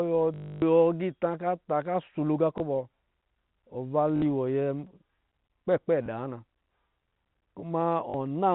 dɔ̄ agita kɔ̄ a ta kɔ̄ a solo gā bɔ. Ova iwɔ tɛ kpɛkpɛ da na, kuma wɔ naa